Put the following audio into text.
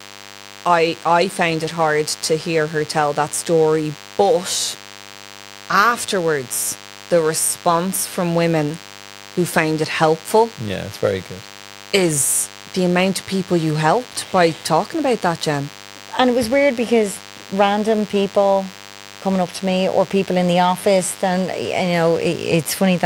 I I found it hard to hear her tell that story. But afterwards, the response from women who found it helpful. Yeah, it's very good. Is the amount of people you helped by talking about that, Jen? And it was weird because random people coming up to me or people in the office. Then you know it's funny